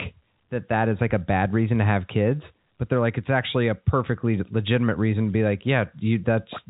that that is like a bad reason to have kids but they're like it's actually a perfectly legitimate reason to be like yeah you that